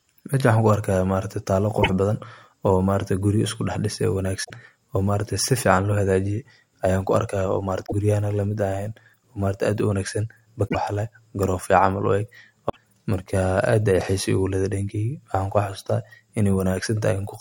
mejan waxan ku arka talo qurax badhan oo guriyo isku daxdis wanagsan oo sufican lohajiye ayan kuarkay oo maaragtaye guriyaha an lamid ehen, oo ad uwagsan bakima iyo waxa lee, garofa iyo camal ueg oo qurxan, marka ad ayay xiso igu ledhahay dankeyga waxan kuxasusta inay wanagsantahy an